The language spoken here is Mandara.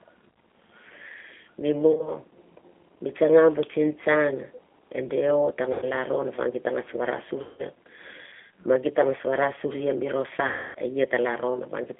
mi mo mi tsanga bu tsintsang e deo t nga lalron va git ta ngas varasuria ma git ta ngas varasuria mi rosar e ia ta lalron va git